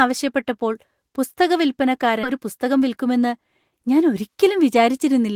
ആവശ്യപ്പെട്ടപ്പോൾ പുസ്തക വിൽപ്പനക്കാരൻ ഒരു പുസ്തകം വിൽക്കുമെന്ന് ഞാൻ ഒരിക്കലും വിചാരിച്ചിരുന്നില്ല!